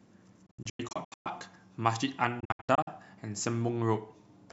Draycott Park Masjid An Nahdhah and Sembong Road